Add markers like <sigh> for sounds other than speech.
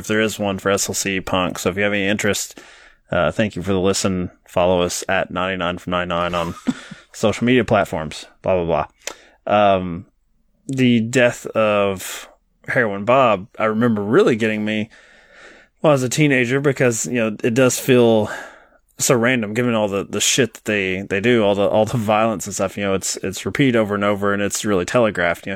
if there is one for SLC Punk. So if you have any interest, uh, thank you for the listen. Follow us at 99 from 99 on <laughs> social media platforms, blah, blah, blah. Um, the death of Heroin Bob, I remember really getting me well, as a teenager because, you know, it does feel so random given all the, the shit that they, they do, all the all the violence and stuff, you know, it's it's repeated over and over and it's really telegraphed. You know,